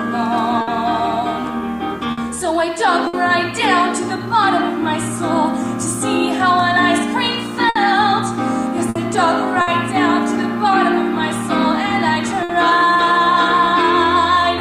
I dug right down to the bottom of my soul to see how I.